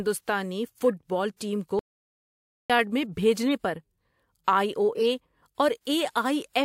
ہندوستانی football team کو Asiad میں بھیجنے پر آئی او اے اور اے آئی ایف